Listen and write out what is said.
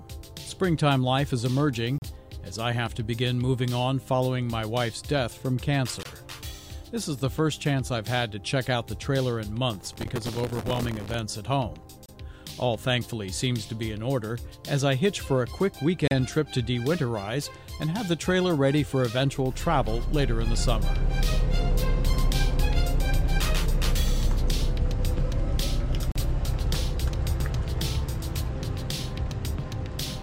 Springtime life is emerging as I have to begin moving on following my wife's death from cancer. This is the first chance I've had to check out the trailer in months because of overwhelming events at home. All thankfully seems to be in order as I hitch for a quick weekend trip to dewinterize and have the trailer ready for eventual travel later in the summer.